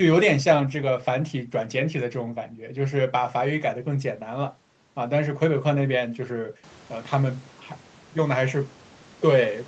有点像这个繁体转简体的这种感觉，就是把法语改得更简单了啊。但是魁北克那边就是呃，他们还用的还是对